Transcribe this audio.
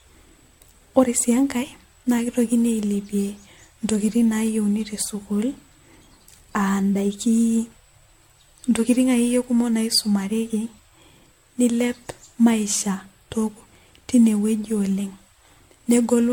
, ore sii engae naa kitokini ailepie intokitin nayieuni tesukul aa idakin , intokitin akeyie kumok naisumareki nilep maisha tineweji oleng' negolu